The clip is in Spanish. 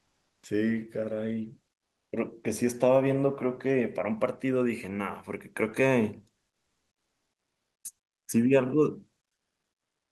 Sí, caray. Pero que sí estaba viendo, creo que para un partido dije, nada, porque creo que sí vi algo,